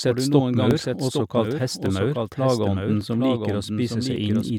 Har du noen gang sett stokkmaur , også kalt hestemaur, plageånden som liker å spise seg inn i